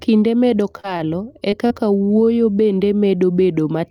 kinde medo kalo, e kaka wuoyo bende medo bedo